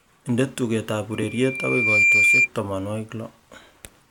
inde tuget ab ureryet agoi koitosiek tomonwogik loo